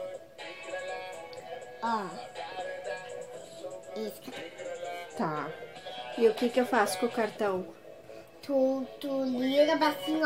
Ó. Tá. E o que, que eu faço com o cartão? Tu, tu liga pra